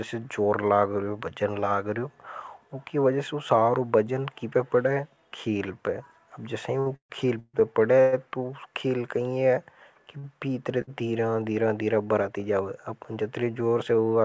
से जोर लाग रहे हुए बजन लाग। उनकी वजह से उस सारों बजन की पर पड़े खील पर अब जैसे उन खील पर पड़े तो खील कहीं है कि बीतर धीरां धीरां धीरां बराती जाओ। अपनी जोर से हुआ